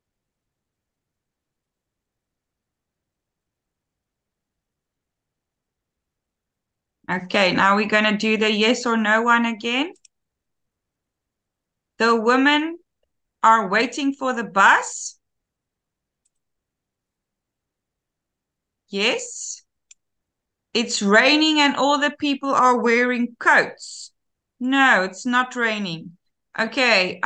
Okay, now we're going to do the yes or no one again. The woman are waiting for the bus? Yes. It's raining and all the people are wearing coats. No, it's not raining. Okay,